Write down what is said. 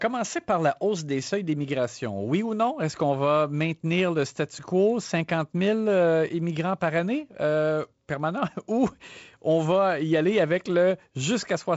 commencer par la hausse des seuils d'immigration. Oui ou non? Est-ce qu'on va maintenir le statu quo, 50 000 euh, immigrants par année euh, permanent, ou on va y aller avec le jusqu'à